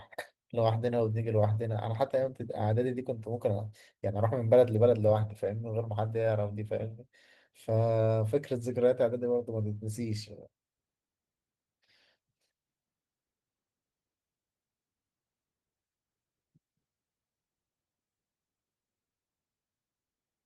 لوحدنا وبنيجي لوحدنا انا حتى ايام ابتد- اعدادي دي كنت ممكن أ- يعني اروح من بلد لبلد لوحدي فاهمني من غير ما حد يعرف دي فاهمني ففكرة ذكريات اعدادي برضه ما تتنسيش